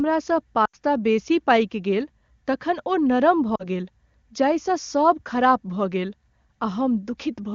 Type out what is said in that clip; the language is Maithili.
हमरासँ पास्ता बेसी पकि गेल तखन ओ नरम भऽ गेल जाहिसँ सभ खराप भऽ गेल आ हम दुखित भऽ